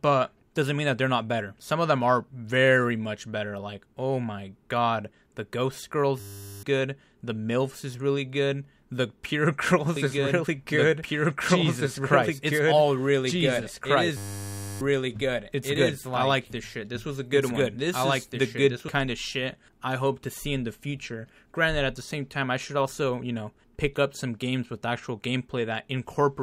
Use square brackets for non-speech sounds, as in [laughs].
but doesn't mean that they're not better. Some of them are very much better. Like, oh my god, the Ghost Girls good. The MILFs is really good. The [laughs] Pure Girls is really good. Jesus Christ, it's all really good. It is it's good. I like this shit. This was a good one. This is the good kind of shit I hope to see in the future. Granted, at the same time, I should also, you know, pick up some games with actual gameplay that incorporate